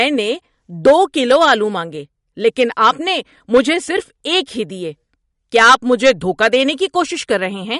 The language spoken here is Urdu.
میں نے دو کلو آلو مانگے لیکن آپ نے مجھے صرف ایک ہی دیے۔ کیا آپ مجھے دھوکہ دینے کی کوشش کر رہے ہیں؟